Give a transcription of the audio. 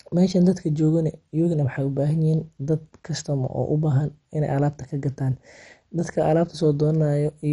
Meshan dadka jogana iyugana waxay ubahan yahin customer o ubahan in ay alabta kagatan dadka alabta sodonanayo